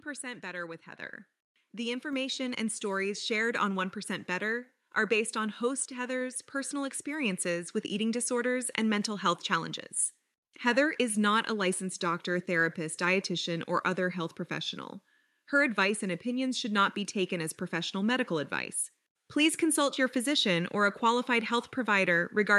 1% Better with Heather. The information and stories shared on 1% Better are based on host Heather's personal experiences with eating disorders and mental health challenges. Heather is not a licensed doctor, therapist, dietitian, or other health professional. Her advice and opinions should not be taken as professional medical advice. Please consult your physician or a qualified health provider regarding